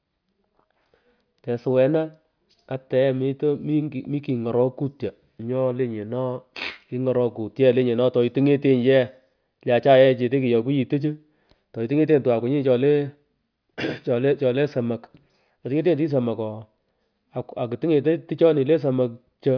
tesuwena ataye mi kingorokotyo nyole vyena lenyeno kungorokute yeekka kingorokue lenyene toitungetenyi yee te acha yee chete kigakwayi tuch uuh toitungonyi twakunyi chake chole chole somok toitangonyi tuch somok ooh akutungeti twachoma le somok choo